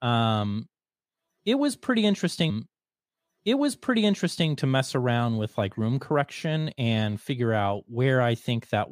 um it was pretty interesting to mess around with like room correction and figure out where i think that